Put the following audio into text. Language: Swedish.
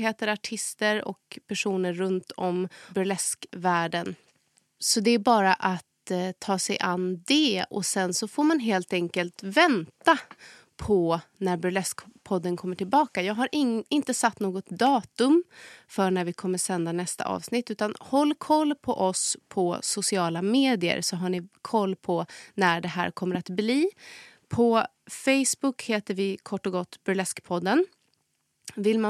artister och personer runt om burleskvärlden. Så det är bara att eh, ta sig an det och sen så får man helt enkelt vänta på när burlesk podden kommer tillbaka. Jag har in, inte satt något datum för när vi kommer sända nästa avsnitt. Utan håll koll på oss på sociala medier så har ni koll på när det här kommer att bli. På Facebook heter vi kort och gott Burleskpodden. Vill man